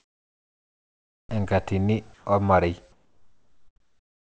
Enkatini omarei.